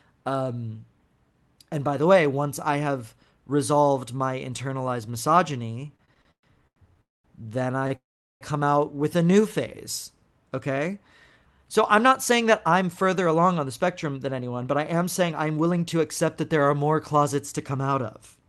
Um, and by the way, once I have resolved my internalized misogyny, then I come out with a new phase. Okay? So I'm not saying that I'm further along on the spectrum than anyone, but I am saying I'm willing to accept that there are more closets to come out of.